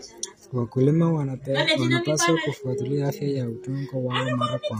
Wakulima wanapaswa kufuatilia afya ya udongo wao mara kwa